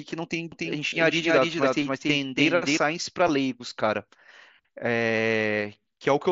que não tem engenharia de dados, mas tem Tendera Science para leigos, cara. É, que é o que eu